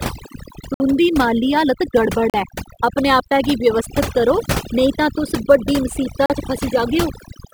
तुं'दी माली हालत गड़बड़ ऐ! अपने आपै गी व्यवस्थत करो नेईं तां तुस बड्डी मसीबता च फसी जाह्गेओ।